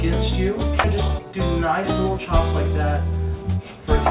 against you. gonna just do nice little chops like that for the